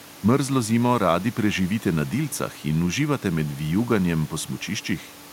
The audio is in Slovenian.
Mrzlo zimo radi preživite na dilcah in uživate med vijuganjem po smučiščih?